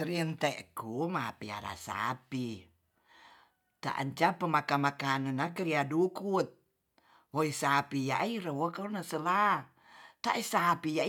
Serien te ku ma piara sapi ta'anca pemaka-maka pemaka-maka nunaker ya duku woi sapi ya ai reke wene sela ta'e sapi ya